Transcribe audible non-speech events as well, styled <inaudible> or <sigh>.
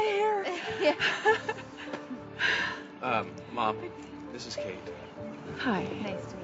hair. yeah. <laughs> um, Mom, this is Cate. Hi. Nice to meet